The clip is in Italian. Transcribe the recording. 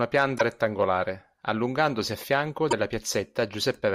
una pianta rettangolare, allungandosi a fianco della piazzetta Giuseppe